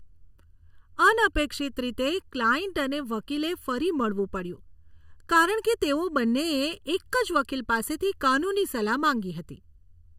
અનપેક્ષિત રીતે, ક્લાયન્ટ અને વકીલે ફરી મળવું પડ્યું, કારણ કે તેઓ બંનેએ એક જ વકીલ પાસેથી કાનૂની સલાહ માંગી હતી.